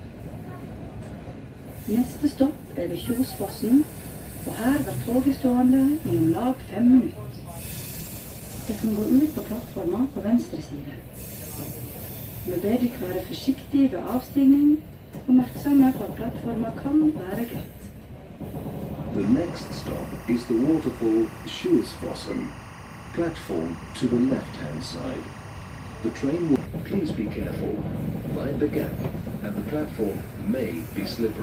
Neste stopp er ved Kjosfossen, og her blir toget stående i om lag fem minutter. Dere kan gå ut på plattforma på venstre side. Vi ber dere være forsiktige ved avstigning, og merksomme på at plattforma kan være glatt. The next stop is the waterfall Sjuesfossen, platform to the left-hand side. The train will... Please be careful. Mind the gap and the platform may be slippery.